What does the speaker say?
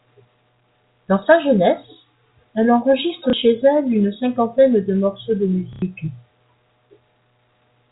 Dans sa jeunesse, elle enregistre chez elle une cinquantaine de morceaux de musique.